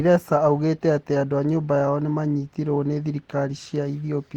Lilesa oigire atĩ andũ a nyũmba yao nĩ maanyitirwo nĩ thigari cia Ethiopia.